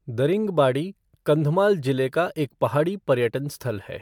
दरिंगबाड़ी कंधमाल जिले का एक पहाड़ी पर्यटन स्थल है।